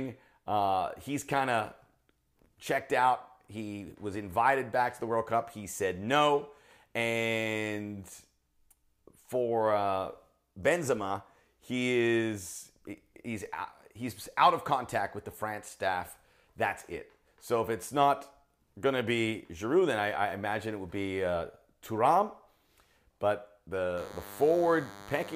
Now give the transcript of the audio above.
uh, he's kind of checked out he was invited back to the World Cup. He said no. And for uh, Benzema, he is he's out, he's out of contact with the France staff. That's it. So if it's not going to be Giroud, then I, I, imagine it would be uh, Thuram. But the the forward pecking